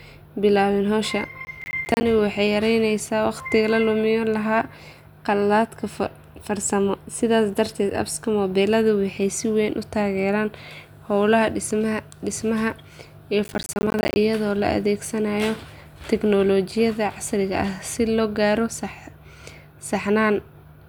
bilaabin hawsha. Tani waxay yareyneysaa waqtiga la lumin lahaa iyo qaladaadka farsamo. Sidaas darteed, appska moobiilku waxay si weyn u taageeraan howlaha dhismaha iyo farsamada iyadoo la adeegsanayo tignoolajiyada casriga ah si loo gaaro saxnaan,